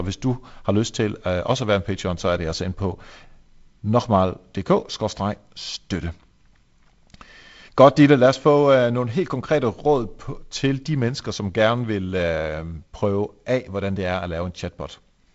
hvis du har lyst til øh, også at være en patron, så er det altså ind på nokmal.dk-støtte. Godt, Ditte. Lad os få øh, nogle helt konkrete råd på, til de mennesker, som gerne vil øh, prøve af, hvordan det er at lave en chatbot.